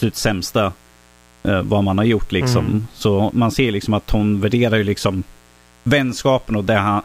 sämsta, eh, vad man har gjort liksom. Mm. Så man ser liksom att hon värderar ju liksom vänskapen och han,